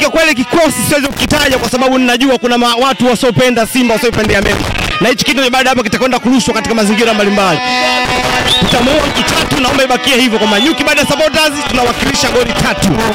kwa kweli kikosi siwezi kukitaja kwa sababu ninajua kuna ma, watu wasiopenda Simba wasiopendea mema, na hichi kitu baada hapo kitakwenda kurushwa katika mazingira mbalimbali. Tutamuua mtu tatu, naomba ibakie hivyo kwa manyuki baada ya supporters tunawakilisha goli tatu.